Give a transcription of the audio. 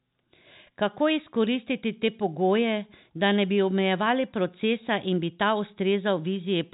Kako izkoristiti te pogoje, da ne bi omejevali procesa in bi ta ustrezal viziji